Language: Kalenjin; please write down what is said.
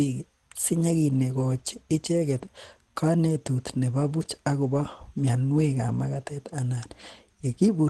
bik sinykikoi icheket kanetishet nebo buch akobo mianiuekab magatet ak yekiburta